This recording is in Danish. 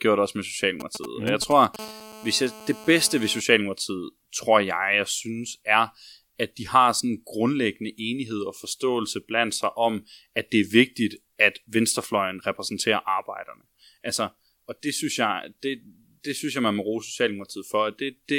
gjort også med Socialdemokratiet. Mm. Og jeg tror, hvis jeg, det bedste ved Socialdemokratiet, tror jeg, jeg synes, er, at de har sådan en grundlæggende enighed og forståelse blandt sig om, at det er vigtigt, at venstrefløjen repræsenterer arbejderne. Altså, og det synes jeg, det, det synes jeg, man må rose Socialdemokratiet for, at det,